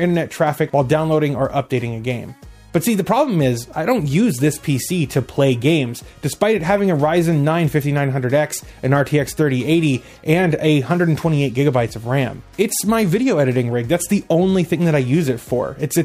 internet traffic while downloading or updating a game. But see, the problem is, I don't use this PC to play games, despite it having a Ryzen 9 5900X, an RTX 3080, and a 128GB of RAM. It's my video editing rig, that's the only thing that I use it for, it's its